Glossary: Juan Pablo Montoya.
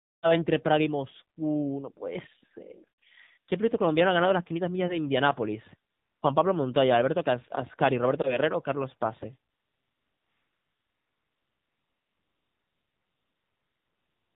entre Praga y Moscú, no puede ser. ¿Qué piloto colombiano ha ganado las 500 millas de Indianápolis? Juan Pablo Montoya, Alberto Cas- Ascari, Roberto Guerrero, Carlos Pase.